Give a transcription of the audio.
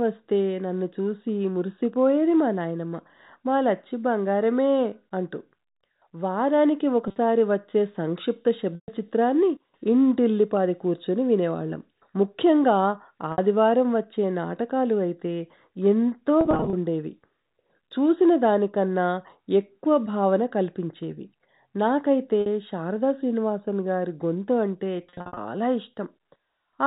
వస్తే నన్ను చూసి మురిసిపోయేది మా నాయనమ్మ మా లచ్చి బంగారమే అంటూ వారానికి ఒకసారి వచ్చే సంక్షిప్త శబ్ద చిత్రాన్ని ఇంటిల్లిపాది కూర్చొని వినేవాళ్ళం ముఖ్యంగా ఆదివారం వచ్చే నాటకాలు అయితే ఎంతో బాగుండేవి చూసిన దానికన్నా ఎక్కువ భావన కల్పించేవి నాకైతే శారదా శ్రీనివాసన్ గారి గొంతు అంటే చాలా ఇష్టం